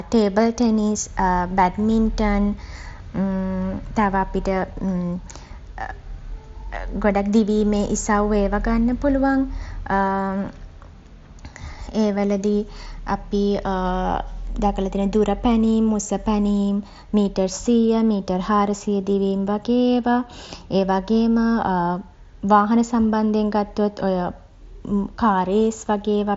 Table tennis badminton තව අපිට ගොඩක් දිවීමේ ඉසව් ඒවා ගන්න පුළුවන් ඒ වලදී අපි දැකල තියෙනවා දුර පැනීම් උස පැනීම් මීටර් 100 මීටර් 400 දිවීම් වගේ ඒවා. ඒ වගේම වාහන සම්බන්ධයෙන් ගත්තොත් ඔය කාර් රේස් වගේ ඒවා